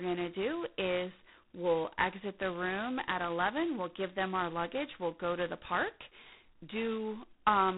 going to do is we'll exit the room at 11, we'll give them our luggage, we'll go to the park, do um,